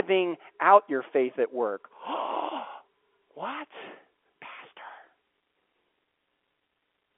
living out your faith at work. what? Pastor.